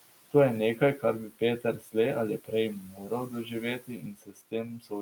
To je nekaj, kar bi Peter slej ali prej moral doživeti in se s tem soočiti.